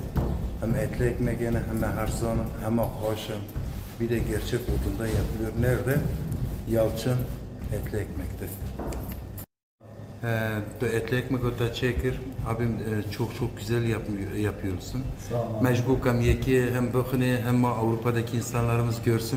hem etli ekmeğini hem harzanın hem haşım bir de gerçek odunda yapılıyor. Nerede? Yalçın etli ekmekte. Bu etli ekmek öte çekir. Abim e, çok çok güzel yapmıyor, yapıyorsun. Mecbur kam yeki hem bakını hem Avrupa'daki insanlarımız görsün